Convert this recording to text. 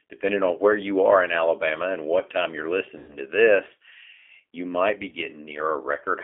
Depending on where you are in Alabama and what time you're listening to this, you might be getting near a record